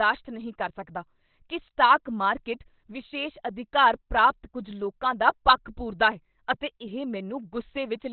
ਬਰਦਾਸ਼ਤ ਨਹੀਂ ਕਰ ਸਕਦਾ ਕੀ ਸਟਾਕ ਮਾਰਕੀਟ ਵਿਸ਼ੇਸ਼ ਅਧਿਕਾਰ ਪ੍ਰਾਪਤ ਕੁੱਝ ਲੋਕਾਂ ਦਾ ਪੱਖ ਪੂਰਦਾ ਹੈ ਅਤੇ ਇਹ ਮੈਨੂੰ ਗੁੱਸੇ ਵਿੱਚ